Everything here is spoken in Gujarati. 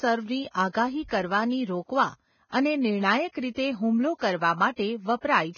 સર્વની આગાહી કરવાની રોકવા અને નિર્ણાયક રીતે હુમલો કરવા માટે વપરાય